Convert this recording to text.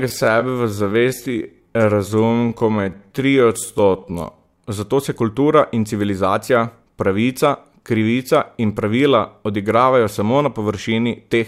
sebe v zavesti razumem komaj triodstotno, zato se kultura in civilizacija, pravica, krivica in pravila odigravajo samo na površini teh